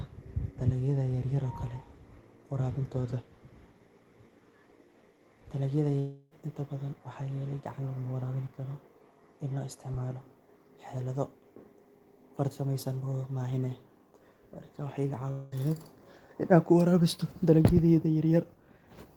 dalagyada yaryar oo kale warabintoda, dalagyada inta badan waxay ledahay gacmo warabinta in la isticmaalo xeeado farsameysan oo mahine marka waxay iga caawin leheyd inan kuwaarabisto dalagyadeyda yaryar